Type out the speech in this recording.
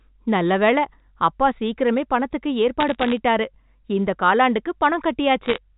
நல்ல வேள அப்பா சீக்கிரமே பணத்துக்கு ஏற்பாடு பண்ணிட்டாரு, இந்த காலாண்டுக்கு பணம் கட்டியாச்சு.